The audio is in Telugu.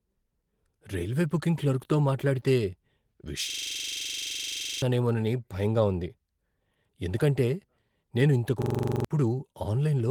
రైల్వే బుకింగ్ క్లర్క్తో మాట్లాడితే, విషయాలను చేస్తానేమోనని భయంగా ఉంది, ఎందుకంటే నేను ఇంతకు ఎప్పుడూ ఆన్లైన్లో